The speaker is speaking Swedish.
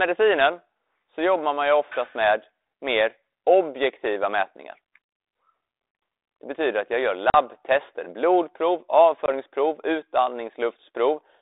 så jobbar man ju oftast med mer objektiva mätningar. Det betyder att jag gör labbtester, blodprov, avföringsprov, utandningsluftsprov